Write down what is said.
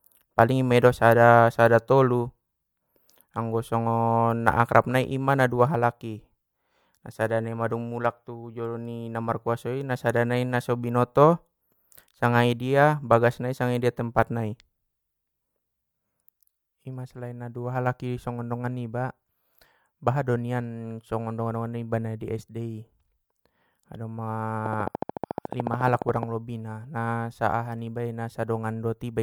Paling i mei do sada- sada tolu, anggo songon na akrab nai na dua halaki, sada nai mandung mulak tu jolo ni namarkuaso i sada nai nasobinoto sanga idia bagas nai sanga idia tempat nai, ima selain na dua halak i songo dongan niba! Bahat do nian songon dongan dongan niba na di SD i, pala ma lima halak urang lobina na sadongan dot iba